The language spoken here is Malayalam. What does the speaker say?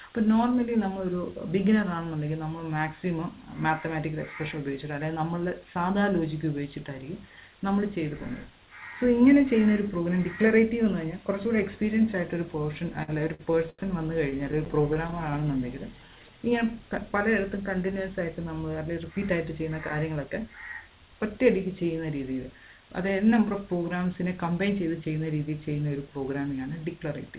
അപ്പോൾ നോർമലി നമ്മളൊരു ബിഗിനർ ആണെന്നുണ്ടെങ്കിൽ നമ്മൾ മാക്സിമം മാത്തമാറ്റിക്കൽ എക്സ്പ്രഷൻ ഉപയോഗിച്ചിട്ട് അല്ലെങ്കിൽ നമ്മളുടെ സാധാ ലോജിക്ക് ഉപയോഗിച്ചിട്ടായിരിക്കും നമ്മൾ ചെയ്തു പോകുന്നത് സോ ഇങ്ങനെ ചെയ്യുന്ന ഒരു പ്രോഗ്രാം ഡിക്ലറേറ്റീവ് എന്ന് പറഞ്ഞാൽ കുറച്ചുകൂടെ എക്സ്പീരിയൻസ് ആയിട്ടൊരു പോർഷൻ അല്ല ഒരു പേഴ്സൺ വന്നു കഴിഞ്ഞാൽ ഒരു പ്രോഗ്രാമർ ആണെന്നുണ്ടെങ്കിൽ ഇങ്ങനെ പലയിടത്തും കണ്ടിന്യൂസ് ആയിട്ട് നമ്മൾ അല്ലെങ്കിൽ റിപ്പീറ്റ് ആയിട്ട് ചെയ്യുന്ന കാര്യങ്ങളൊക്കെ ഒറ്റയടിക്ക് ചെയ്യുന്ന രീതിയിൽ അത് എൻ നമ്പർ ഓഫ് പ്രോഗ്രാംസിനെ കമ്പൈൻ ചെയ്ത് ചെയ്യുന്ന രീതിയിൽ ചെയ്യുന്ന ഒരു പ്രോഗ്രാമിനാണ് ഡിക്ലറേറ്റീവ്